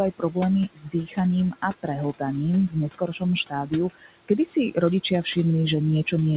aj problémy s dýchaním a prehltaním v neskoršom štádiu, kedy si rodičia všimli, že niečo nie